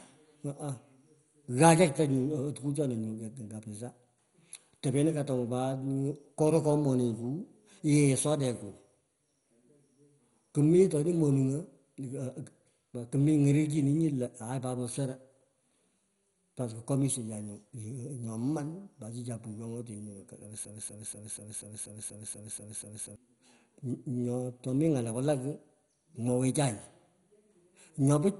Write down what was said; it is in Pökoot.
Aaa ha, ghachach ye nyu tukuchona nyu kapsa; tepeno pat katangu pat nyu, koro komoniku, ryeghei sodeku. Kumitoni munung'a. lo lo aai papo soro, pa kwomisyecha nyuu nyoman, pat chicha bighyong'ote nyu kapsaa, nyo otom